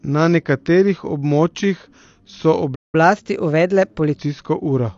Na nekaterih območjih so oblasti uvedle policijsko uro.